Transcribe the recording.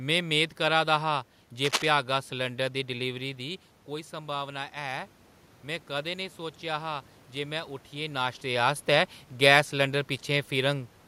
में मेद करा दा हा जे भ्यागा सलैंडर दी डलीवरी दी कोई संभावना है। में कदें नेईं सोचेआ हा जे में उट्ठियै नाश्ते आस्तै गैस सलैंडरै पिच्छें फिरगा!